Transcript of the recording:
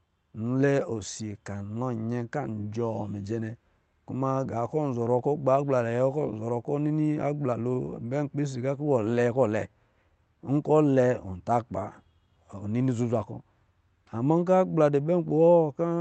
Lɛ oji kɔ̄ anɔ nyɛ kɔ̄ a jɔɔ mijɛ nnɛ kuma gā kɔ̄ ɔ zɔrɔ kɔ̄ gba agbla na yɛ kɔ̄ zɔrɔ kɔ̄ nini lo gbɛ nkpi si kɔ̄ iwɔ lɛ kɔ̄ lɛ nkɔ̄ lɛ ɔ ta akpa wa wɔ nini zuzwa kɔ. Ama agbla dɔ̄ bɛ nkpɛ wɔ kɔ̄